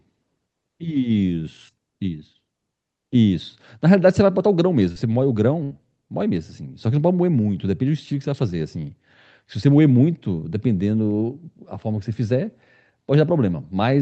Isso, isso, isso. Na realidade, você vai botar o grão mesmo. Você moe o grão, moe mesmo, assim. Só que não pode moer muito, depende do estilo que você vai fazer, assim. Se você moer muito, dependendo a forma que você fizer, pode dar problema. Mas